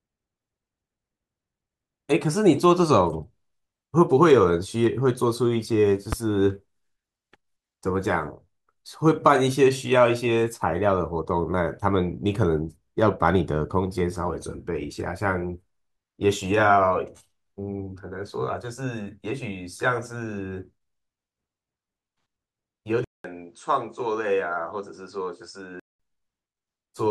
哎，可是你做这种，会不会有人需会做出一些就是怎么讲，会办一些需要一些材料的活动？那他们你可能要把你的空间稍微准备一下，像也许要，嗯，很难说啊，就是也许像是有点创作类啊，或者是说就是做